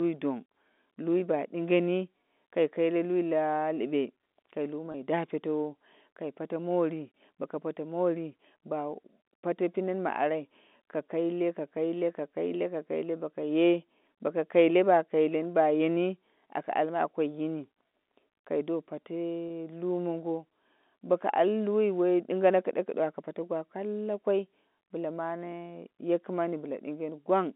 dong, lui ba dinge ni kai kaile lui la live kai lumai da petewo kai pate motti. Boko pate morn ba, pate pinen ma arai, ka kaile, ka klaile, ka kaile, ka kaile, bokoye boko kaile ba kaileni ba yeni a ka almai a kai yini kai do pate hu mongo, boko ali hi woi dingana kiɗe- kiɗe aka pate gwa kalla koi bla mane yekimani bla dingeri gwang